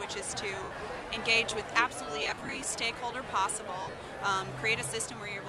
which is to engage with absolutely every stakeholder possible, um, create a system where you're able